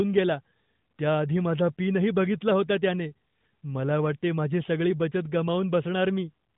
गेला. त्याआधी माझा पिनही बघितला होता त्याने. मला वाटते माझी सगळी बचत गमावून बसणार मी.